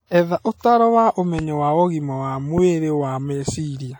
Etha ũtaaro wa ũmenyo wa ũgima wa mwĩrĩ wa meciria.